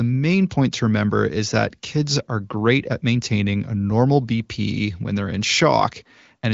main point to remember is that kids are great at maintaining a normal BP when they're in shock, and